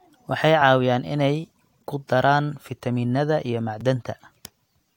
Waxay caawiyaan inay ku daraan fiitamiinnada iyo macdanta.